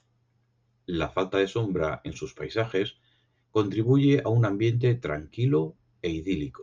La falta de sombra en sus paisajes contribuye a un ambiente tranquilo e idílico.